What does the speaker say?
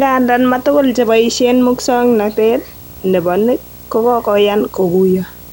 Igandan matugul cheboishen musoknotet nebo nik kokoyan koguyo.